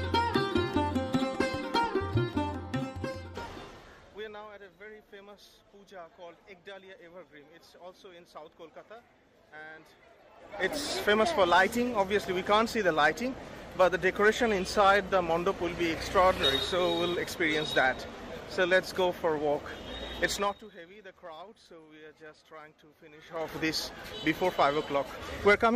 We are now at a very famous puja called Ekdalia Evergreen. It's also in South Kolkata and it's famous for lighting. Obviously we can't see the lighting but the decoration inside the mandap will be extraordinary so we'll experience that so let's go for a walk it's not too heavy the crowd so we are just trying to finish off this before five o'clock we're coming